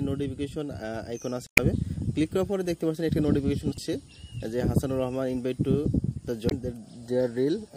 notification icon আছে হবে click করার পরে দেখতে পাচ্ছেন একটি নোটিফিকেশন আসছে যে Hasanur Rahman invite to the there reel